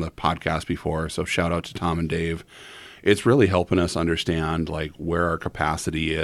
the podcast before, so shout out to Tom and Dave. It's really helping us understand like where our capacity